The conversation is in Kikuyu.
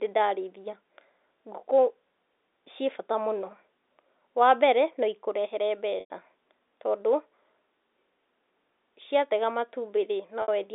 ndarĩithia, ngũkũ ciĩ bata mũno. Wambere no ikũrehere mbeca tondũ ciatega matumbĩ rĩ, no wendie